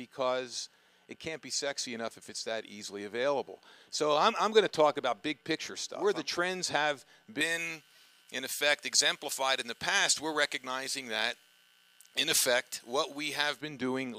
because it can't be sexy enough if it's that easily available. So I'm, I'm going to talk about big picture stuff. Where the trends have been, in effect, exemplified in the past, we're recognizing that, in effect, what we have been doing